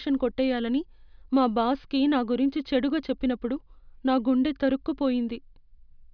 కొట్టేయాలని మా బాస్కి నా గురించి చెడుగా చెప్పినప్పుడు నా గుండె తరుక్కుపోయింది .